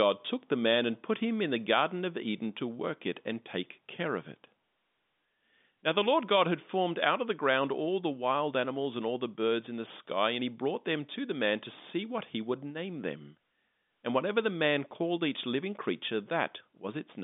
God took the man and put him in the Garden of Eden to work it and take care of it. Now the Lord God had formed out of the ground all the wild animals and all the birds in the sky, and he brought them to the man to see what he would name them. And whatever the man called each living creature, that was its